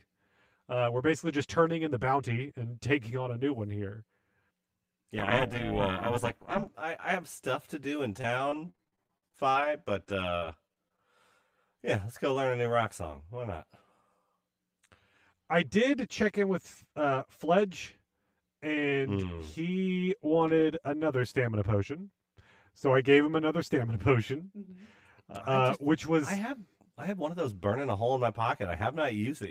Uh, we're basically just turning in the bounty and taking on a new one here yeah, I had to. Uh, I was like, I'm. I, I have stuff to do in town, Fi. But uh, yeah, let's go learn a new rock song. Why not? I did check in with uh, Fledge, and mm. he wanted another stamina potion, so I gave him another stamina potion, mm-hmm. uh, just, which was I have I have one of those burning a hole in my pocket. I have not used it